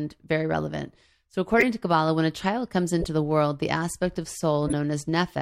very relevant. So, according to Kabbalah, when a child comes into the world, the aspect of soul known as